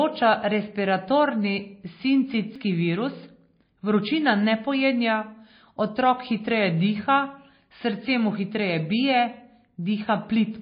respiratorni sincicijski virus, vročina ne pojenja, otrok hitreje diha, srce mu hitreje bije, diha plitko.